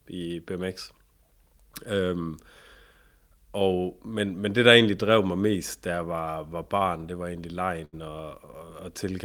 i BMX. Øhm, og, men, men det, der egentlig drev mig mest, da jeg var, var barn, det var egentlig lejen og, og, og tilgangen